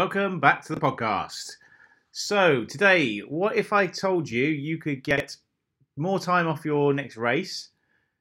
Welcome back to the podcast. So, today, what if I told you you could get more time off your next race,